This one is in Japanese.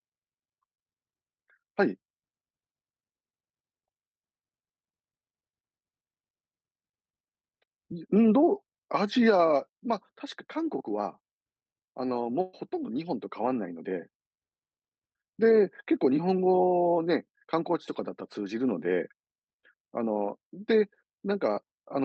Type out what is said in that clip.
はい。インド、アジア、まあ確か韓国は、あの、もうほとんど日本と変わんないので、で、結構日本語ね、観光地とかだったら通じるので、あの、で、なんか、あの